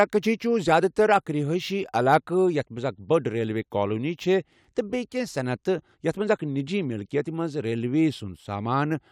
سنتراگچھی چھُ زِیٛادٕ تَر اکھ رہٲئشی علاقہٕ یَتھ منٛز اکھ بٔڑۍ ریلوے کَالنی چھےٚ تہِ بییٚہِ کینٛہہ صنعتہٕ، یَتھ منٛز اکھ نِجی مِلکیتہِ منٛز ریلوے سُنٛد سامان